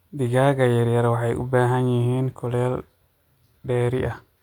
Digaaga yaryar waxay u baahan yihiin kuleyl dheeri ah.